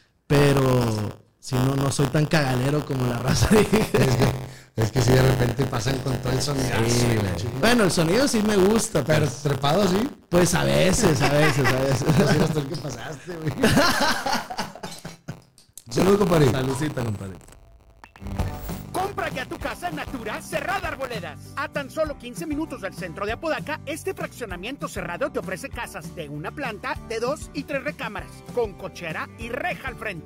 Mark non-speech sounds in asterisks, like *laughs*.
pero si no, no soy tan cagalero como la raza. *laughs* Es que, es que si de repente pasan con todo el sonidazo. y la bueno, el sonido sí me gusta. Pero pues. trepado sí. Pues a veces, a veces, a veces. *laughs* No eras tú el que pasaste, güey. *laughs* Salud, compadre. Saludcita, compadre. Para ya tu casa en Natura Cerrada Arboledas. A tan solo 15 minutos del centro de Apodaca, este fraccionamiento cerrado te ofrece casas de una planta, de dos y tres recámaras, con cochera y reja al frente.